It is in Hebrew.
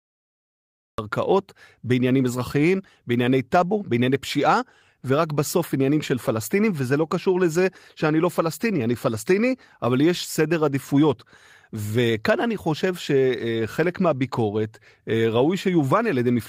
בקרקעות, בעניינים אזרחיים, בענייני טאבו, בענייני פשיעה, ורק בסוף עניינים של פלסטינים, וזה לא קשור לזה שאני לא פלסטיני, אני פלסטיני, אבל יש סדר עדיפויות. וכאן אני חושב שחלק מהביקורת אה, ראוי שיובן על ידי